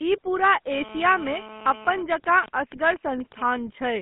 ई पूरा एशियामे अपन जकाँ असगर संस्थान छै।